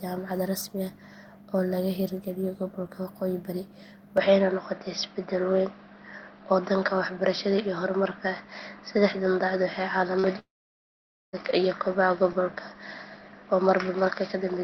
jaamacad rasmi ah laga hirgaliyo gobolka waqooyi bari waxayna noqotay isbeddel weyn oo dhanka waxbarashada iyo horumarka ah. Saddexdan dhacdo waxay calaamad adag iyo kobaca gobolka oo marba marka ka dambeysa